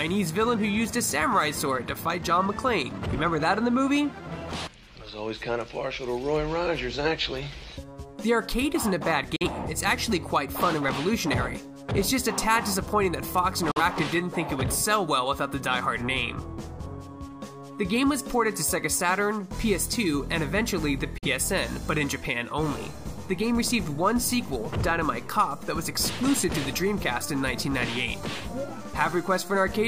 villain who used a samurai sword to fight John McClane. Remember that in the movie? was always kind of partial to Roy Rogers, actually. The arcade isn't a bad game. It's actually quite fun and revolutionary. It's just a tad disappointing that Fox Interactive didn't think it would sell well without the Die Hard name. The game was ported to Sega Saturn, PS2, and eventually the PSN, but in Japan only. The game received one sequel, Dynamite Cop, that was exclusive to the Dreamcast in 1998. Have requests for an arcade